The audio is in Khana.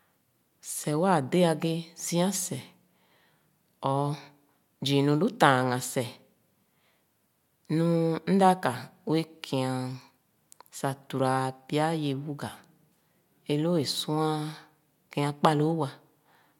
seh waa de’a ghe zia seh. Zii nu lu lāanghān seh. Nu mda ka bēē kia tura pya ye wuga è lo̱o̱ é sua kēn akpalōō wa